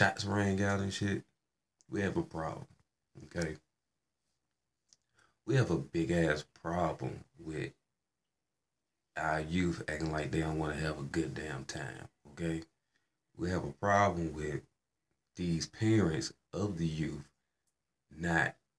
shots rang out and shit, we have a problem, okay? We have a big ass problem with our youth acting like they don't want to have a good damn time okay? We have a problem with these parents of the youth not